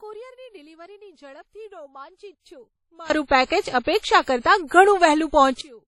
કુરિયરની ડિલિવરીની ઝડપથી રોમાંચિત છું. મારું પેકેજ અપેક્ષા કરતાં ઘણું વહેલું પહોંચ્યું!